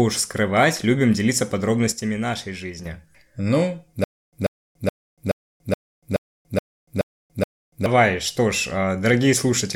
уж скрывать, любим делиться подробностями нашей жизни. Ну, давай Давай, что ж, а, дорогие слушатели,